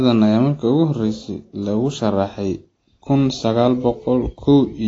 ayaa markii ugu horreysay lagu sharraxay kun sagal boqol kow